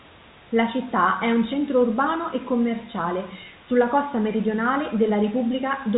La città è un centro urbano e commerciale sulla costa meridionale della Repubblica